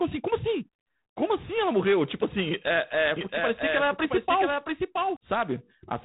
assim, como assim? Como assim ela morreu? Tipo assim, é, é porque parecia que ela era a principal sabe? A